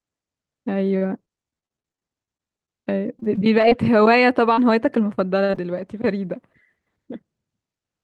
ايوه ايوه دي دي بقت هواية طبعا هوايتك المفضلة دلوقتي فريدة